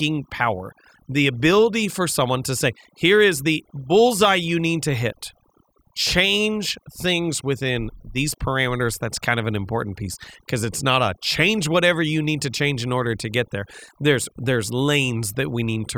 power, the ability for someone to say, here is the bullseye you need to hit change things within these parameters. That's kind of an important piece because it's not a change whatever you need to change in order to get there. There's there's lanes that we need to